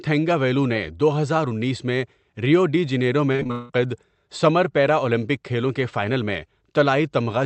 تھنگاویلو نے دو ہزار انیس میں ریو ڈی جنیرو میں منعقد سمر پیرا اولمپک کھیلوں کے فائنل میں طلائی تمغہ